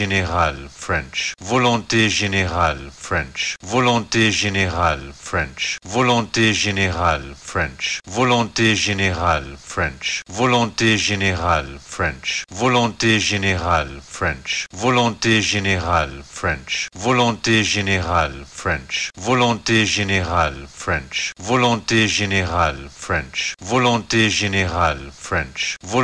générale French. Volonté générale French. Volonté générale French. Volonté générale French. Volonté générale French. Volonté générale French. Volonté générale French. Volonté générale générale, French. Volonté générale, French. Volonté générale, French. Volonté générale, French. Volonté générale, French.